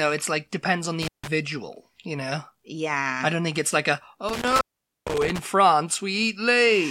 know, it's like depends on the individual, you know? Yeah. I don't think it's like a, oh France we eat late.